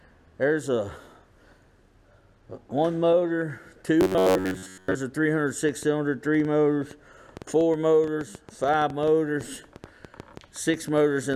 There's a one motor, two motors. There's a 306 cylinder, three motors, four motors, five motors, six motors, and